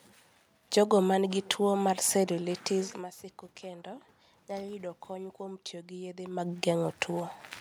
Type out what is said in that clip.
Jogo ma nigi tuwo mar cellulitis ma siko kendo, nyalo yudo kony kuom tiyo gi yedhe mag geng'o tuwo.